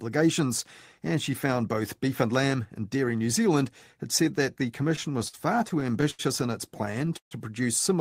obligations. And she found both Beef and Lamb and Dairy New Zealand had said that the Commission was far too ambitious in its plan to produce similar